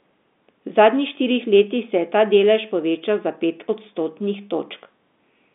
V zadnjih štirih letih se je ta delež povečal za pet odstotnih točk.